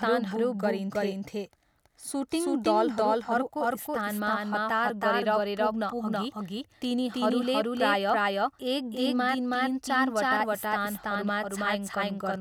स्थानहरू बुक गरिन्थे, सुटिङ दलहरू अर्को स्थानमा हतार गरेर पुग्नअघि तिनीहरूले प्रायः एक दिनमा तिन चारवटा स्थानहरूमा छायाङ्कन